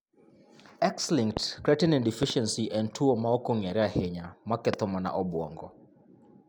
X-linked creatine deficiency en tuwo ma ok ong'ere ahinya maketho mana obwongo.